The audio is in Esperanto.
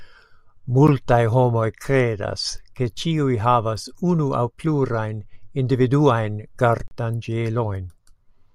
Multaj homoj kredas, ke ĉiuj havas unu aŭ plurajn individuajn gardanĝelojn.